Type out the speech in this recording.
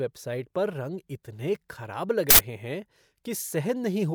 website पर रंग इतने खराब लग रहे हैं कि सहन नहीं हो